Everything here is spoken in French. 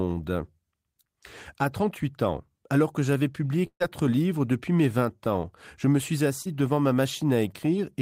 monde. À 38 ans, alors que j'avais publié quatre livres depuis mes 20 ans. Je me suis assis devant ma machine à écrire et